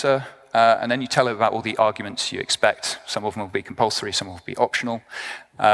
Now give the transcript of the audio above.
uh, and then you tell it about all the arguments you expect. Some of them will be compulsory, some will be optional.